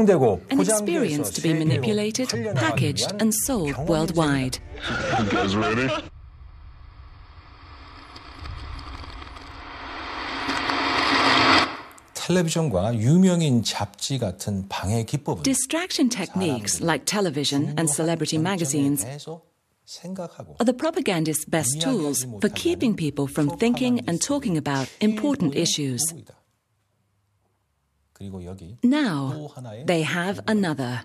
an experience to be manipulated, packaged and sold worldwide. Distraction techniques like television and celebrity magazines are The propagandist's best tools for keeping people from thinking and talking about important issues. Now they have another.